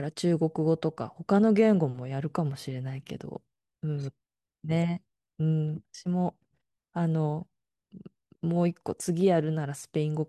ら中国語とか他の言語もやるかもしれないけど、うん、ね、うん、私もあのもう一個次やるならスペイン語